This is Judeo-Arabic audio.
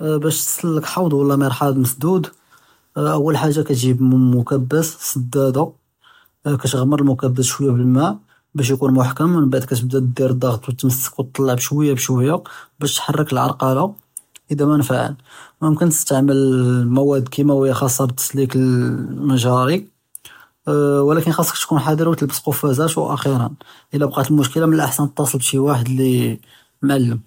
באש תסלכּ חוצ' ולא מרחאצ מסדוד, אול חאגה כג'יב مكבּס, סדאדה, כתע'מר אלמכבּס בּאלמא באש יכון מחכּם, מבּעד כתבּדא דיר אלדּעט ותסמק וטלּע בשויה בשויה באש תחַרכּ אלעַרקּלה, אדא מא נפע ממכּן תסתעמל מוואד כּימאויה בתסלִיק אלמג'ארי ולכּן חאצכ תכון חָד'ר ותלבּס כפאזאת, ואכִּירא אדא בּקאת אלמשכּילה מן לאחסן תאתצ'ל בשי ואחד לי מעלֶם.